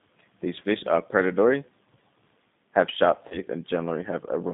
These fish are predatory, have sharp teeth and generally have a